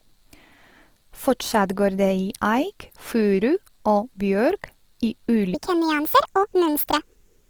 Fortsatt går det i eik, furu og bjørk - i ulike nyanser og mønstre.